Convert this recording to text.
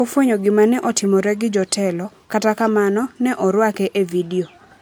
ofwenyo gima ne otimore gi jotelo, kata kamano, ne orwake e vidio.